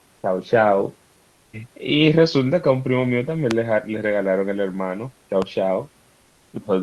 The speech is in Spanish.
Chao Chao. Y resulta que a un primo mío también le, ja- le regalaron el hermano, Chao Chao.